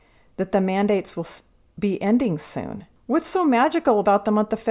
that the mandates will be ending soon? What's so magical about the month of